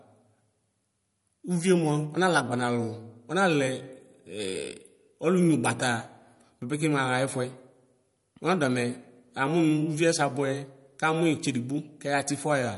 ʋvie mʋa ɔnalɛ agbanalʋ ɔnalɛ ɔlʋnyʋagbata bʋapɛ kɛ maxa ayɛfʋɛ mʋ ɔnadʋ amɛ amʋ nʋ ʋvie ayɛsɛ abʋɛ kamui etsedigbo kɛyati fʋayi la